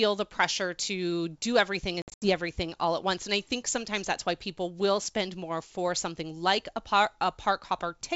the pressure to do everything and see everything all at once. And I think sometimes that's why people will spend more for something like a, par- a park hopper